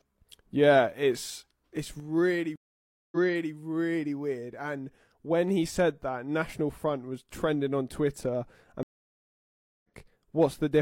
Yeah, it's it's really really weird. And when he said that, National Front was trending on Twitter, and like, "What's the